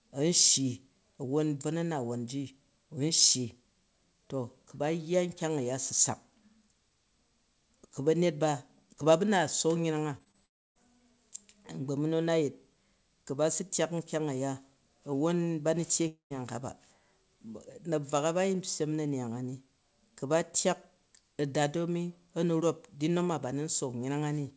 nshy won bvon a̱nawon ji n shyi. To ku ba yya nkyang a ya a̱ su sak, ku ba̱nyet ba, ku ba ba naat sook yreng a, a̱ngbok nu a̱ na yet, ku̱ ba su tyak nkyang a ya ba nu tyei ka̱neyang ka ba, na̱bvwa na ba yin npyem ani, ku ba tyak a̱dat u nu a̱ mi a̱ nu rop di nom a ba nu n sook yrreng a ni di